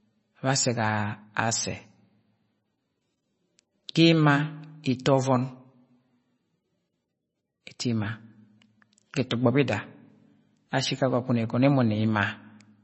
bẹ assẹ ga Asẹ, ga ima ito ọvọn ito ima, ga ẹtọgbọ biida asuibga agwagune igọnọ emo na ima